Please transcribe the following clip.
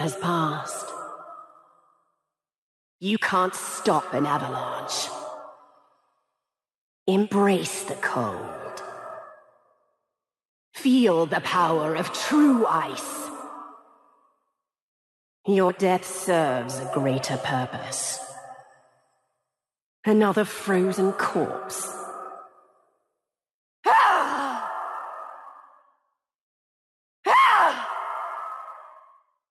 has passed. You can't stop an avalanche. Embrace the cold feel the power of true ice. Your death serves a greater purpose. Another frozen corpse.